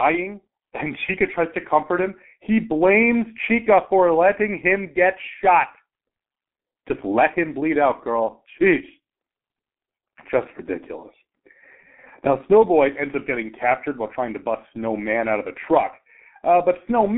dying and Chica tries to comfort him, he blames Chica for letting him get shot. Just let him bleed out, girl. Sheesh. Just ridiculous. Now, Snowboy ends up getting captured while trying to bust Snowman out of the truck, uh, but Snowman